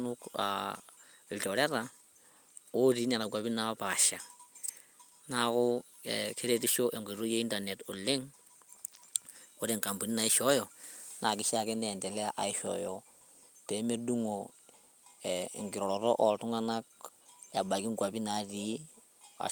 aa ilchoreta otii nena kuapi napaasha naku keretisho enkoitoi e internet oleng ore inkampunini naishooyo naa kisho ake niendelea aishooyo pemedung'o eh enkiroroto oltung'anak ebaki inkuapi natii ashu